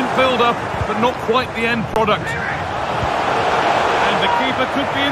build-up, but not quite the end product. And the keeper could be in